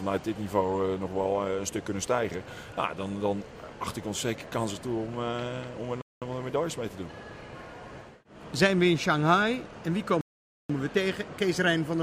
vanuit dit niveau nog wel een stuk kunnen stijgen. Nou, dan, dan acht ik ons zeker kansen toe om, om er nog wel medailles mee te doen. Zijn we in Shanghai en wie komen we tegen? Kees Rijn van den